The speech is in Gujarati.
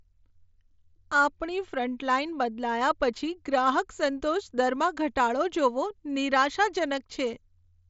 આપણી ફ્રન્ટલાઈન બદલાયા પછી ગ્રાહક સંતોષ દરમાં ઘટાડો જોવો નિરાશાજનક છે.